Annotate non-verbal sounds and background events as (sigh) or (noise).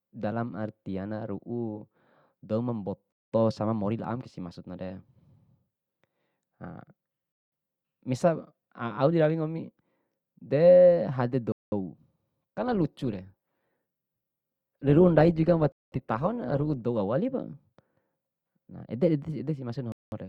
dalam artiana ru'u dou mamboto sama mori laomsi maksudnare. (hesitation) misal au dirawi nggomi, de hade dou kana lucure, di ru'u ndai juga wati tahona ru'u dou au walipa, na edesi edesi maksud nahure